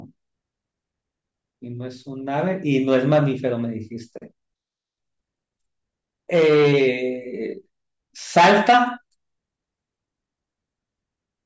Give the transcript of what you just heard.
Y no es un ave y no es mamífero, me dijiste. Eh, salta,